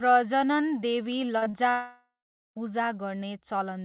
प्रजनन देवी लज्जा पूजा गर्ने चलन